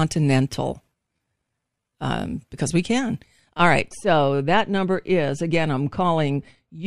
Intercontinental, um, because we can. All right. So that number is again. I'm calling